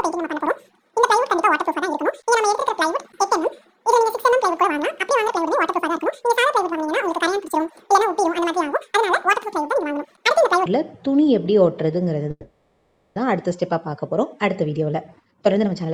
ஒரு பெயிண்டிங் நம்ம பண்ண போகிறோம் இந்த ப்ளைவுட் கண்டிப்பாக வாட்டர் ப்ரூஃபாக தான் இருக்கணும் இங்கே நம்ம எடுத்துருக்கிற ப்ளைவுட் எட்டு எம்எம் இதில் நீங்கள் சிக்ஸ் எம்எம் ப்ளைவுட் கூட வாங்கலாம் அப்படி வாங்குகிற ப்ளைவுடுமே வாட்டர் ப்ரூஃபாக தான் இருக்கணும் நீங்கள் சாதா ப்ளைவுட் வாங்கினீங்கன்னா உங்களுக்கு கரையான் பிடிச்சிரும் இல்லைன்னா உப்பிடும் அந்த மாதிரி ஆகும் அதனால் வாட்டர் ப்ரூஃப் ப்ளைவுட் தான் நீங்கள் வாங்கணும் அடுத்து இந்த ப்ளைவுட்டில் துணி எப்படி ஓட்டுறதுங்கிறது தான் அடுத்த ஸ்டெப்பாக பார்க்க போகிறோம் அடுத்த வீடியோவில் தொடர்ந்து நம்ம சேனலை